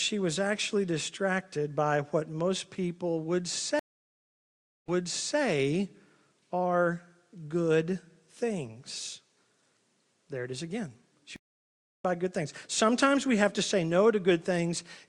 she was actually distracted by what most people would say are good things. There it is again. She by good things. Sometimes we have to say no to good things